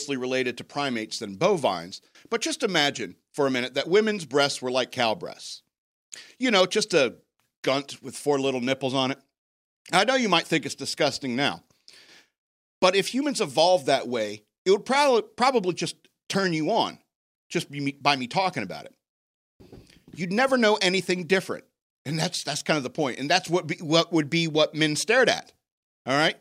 related to primates than bovines, but just imagine for a minute that women's breasts were like cow breasts. You know, just a gunt with four little nipples on it. I know you might think it's disgusting now, but if humans evolved that way, it would probably probably just turn you on just by me talking about it. You'd never know anything different. And that's that's kind of the point. And that's what be, what would be what men stared at. All right?